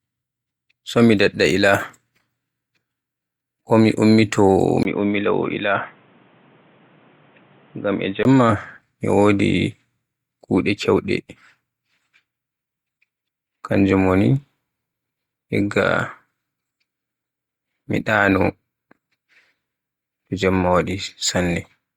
so mi daɗɗa ila, so mi ummito, mi ummilawa ila. Ngam e jemma e wodi kuuɗe kewɗe, kanjum woni igga mi ɗaano so Jemma waɗi sanne.